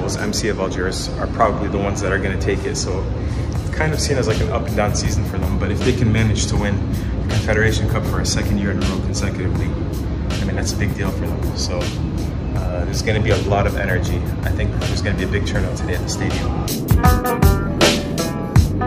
MC of Algiers, are probably the ones that are going to take it. So kind of seen as like an up and down season for them. But if they can manage to win the Confederation Cup for a second year in a row consecutively, I mean, that's a big deal for them. So uh, there's going to be a lot of energy. I think there's going to be a big turnout today at the